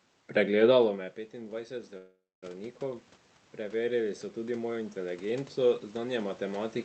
Pregledalo me je petindvajset zdravnikov, preverili so tudi mojo inteligenco, znanje matematike